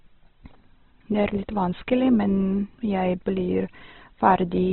Det er litt vanskelig, men jeg blir ferdig